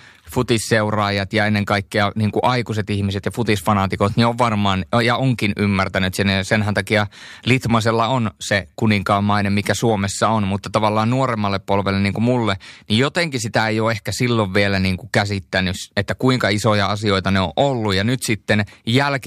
futisseuraajat ja ennen kaikkea niin kuin aikuiset ihmiset ja futisfanaatikot, niin on varmaan ja onkin ymmärtänyt sen. Ja senhän takia Litmasella on se kuninkaanmainen, mikä Suomessa on, mutta tavallaan nuoremmalle polvelle niin kuin mulle, niin jotenkin sitä ei ole ehkä silloin vielä niin kuin käsittänyt, että kuinka isoja asioita ne on ollut. Ja nyt sitten